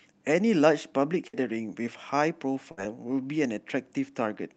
any large public gathering with high profile will be an attractive target